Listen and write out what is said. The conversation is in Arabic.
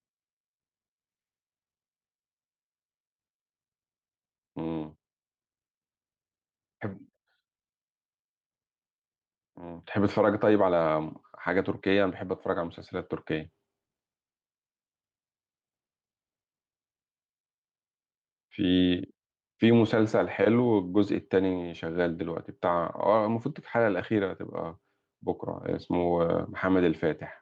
مم. تحب مم. تحب تتفرج طيب على حاجة تركية أنا بحب أتفرج على مسلسلات تركية في في مسلسل حلو الجزء التاني شغال دلوقتي بتاع اه المفروض الحلقة الأخيرة تبقى بكرة اسمه آه، محمد الفاتح